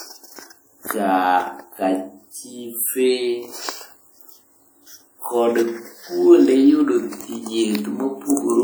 kachife, kod kuonde yudo thieth mopogore